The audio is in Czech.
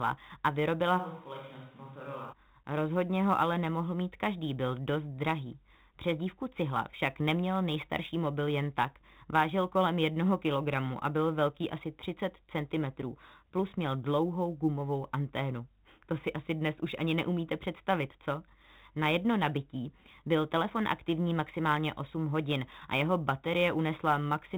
a vyrobila ho společnost Motorola. Rozhodně ho ale nemohl mít každý, byl dost drahý dívku Cihla však neměl nejstarší mobil jen tak. Vážil kolem jednoho kilogramu a byl velký asi 30 cm, plus měl dlouhou gumovou anténu. To si asi dnes už ani neumíte představit, co? Na jedno nabití byl telefon aktivní maximálně 8 hodin a jeho baterie unesla maximálně